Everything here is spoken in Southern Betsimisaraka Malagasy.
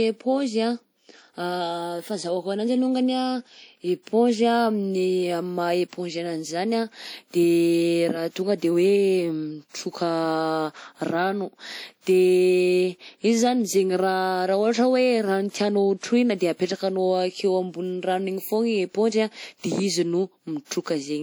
éponge anh, fahazahoako ananjy alongany anh, éponge anh amin'ny am'maha-éponge ananjy zany anh de raha tonga de hoe mitroka rano, de io zany zaigny raha raha ohatra hoe rano tianao ho trohina de apetrakanao akeo ambonin'ny rano igny foagna i éponge anh de izy no mitroka zaigny